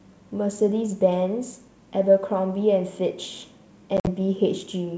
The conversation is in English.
Mercedes Benz Abercrombie and Fitch and B H G